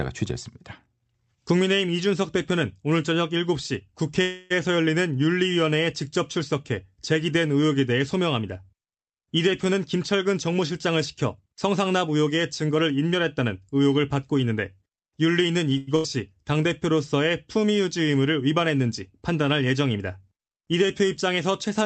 취재했습니다. 국민의힘 이준석 대표는 오늘 저녁 7시 국회에서 열리는 윤리위원회에 직접 출석해 제기된 의혹에 대해 소명합니다. 이 대표는 김철근 정무실장을 시켜 성상납 의혹의 증거를 인멸했다는 의혹을 받고 있는데 윤리 있는 이것이 당대표로서의 품위 유지 의무를 위반했는지 판단할 예정입니다. 이 대표 입장에서 최상의